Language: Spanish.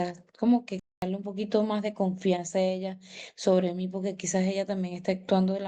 como que crearle un poquito más de confianza a ella sobre mí, porque quizás ella también está actuando de la